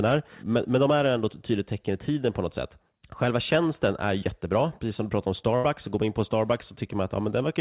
är. Men, men de är ändå ett tydligt tecken i tiden på något sätt. Själva tjänsten är jättebra. Precis som du pratade om Starbucks, så går man in på Starbucks så tycker man att ja, men den verkar